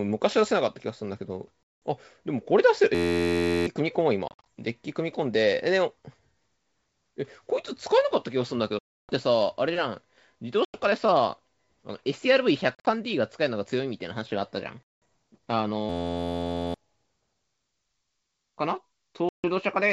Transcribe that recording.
昔出せなかった気がするんだけど。あ、でもこれ出せる。え、キ組み込もう、今。デッキ組み込んで。え、でも、え、こいつ使えなかった気がするんだけど。てさ、あれじゃん。自動化でさ、あの、SRV103D が使えるのが強いみたいな話があったじゃん。あの、かな東動車化